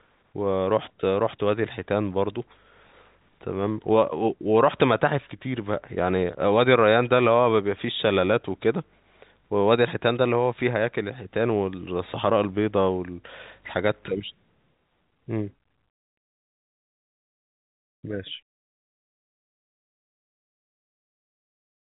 ورحت رحت وادي الحيتان برضو تمام و... و... ورحت متاحف كتير بقى يعني وادي الريان ده اللي هو بيبقى فيه الشلالات وكده ووادي الحيتان ده اللي هو فيه هياكل الحيتان والصحراء البيضاء والحاجات مش مم. ماشي